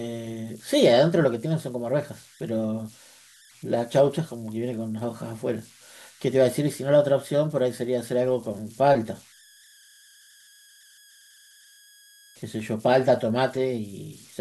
Eh, sí, adentro lo que tienen son como arvejas, pero... las chauchas como que viene con las hojas afuera. ¿Qué te iba a decir? Y si no, la otra opción por ahí sería hacer algo con palta. Qué sé yo, palta, tomate y